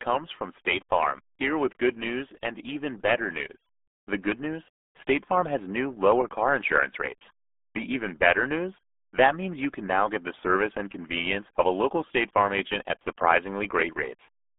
comes from State Farm, here with good news and even better news. The good news? State Farm has new lower car insurance rates. The even better news? That means you can now get the service and convenience of a local State Farm agent at surprisingly great rates.